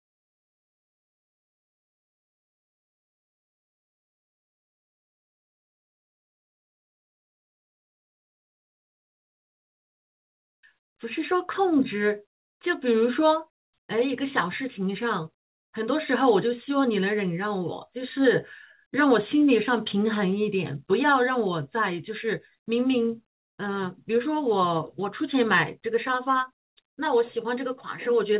不是说控制，就比如说，哎，一个小事情上，很多时候我就希望你能忍让我，就是让我心理上平衡一点，不要让我在就是明明，嗯、比如说我我出钱买这个沙发，那我喜欢这个款式，我觉